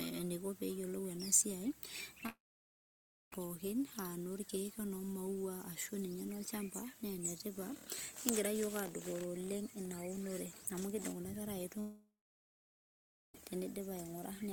eniko peyiolou enasiai, na pookin, ah enorkeek enomaua ashu ninye enolchamba, nenetipat. Kigira yiok adupore oleng inaunore. Amu kidim kuna kera aetu tenidip aing'ura.